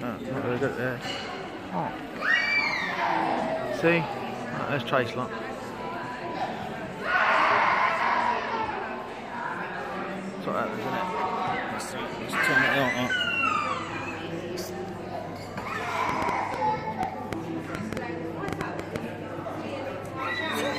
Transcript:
not good there. Oh. See? Right, there's Trace Lot. That's what is, isn't it? Let's, turn it out.